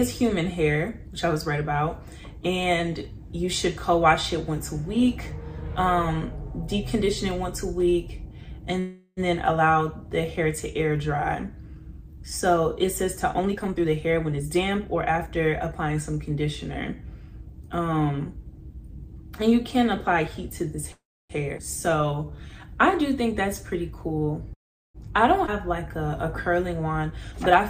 human hair, which I was right about, and you should co-wash it once a week, um, deep condition it once a week, and then allow the hair to air dry. So it says to only comb through the hair when it's damp or after applying some conditioner. Um, and you can apply heat to this hair. So I do think that's pretty cool. I don't have like a, a, curling wand, but I